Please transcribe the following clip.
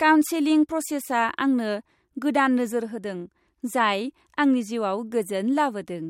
Counselling प्रसेसआ आंनो गोदान नोजोर होदों जाय आंनि जिउआव गोजोन लाबोदों।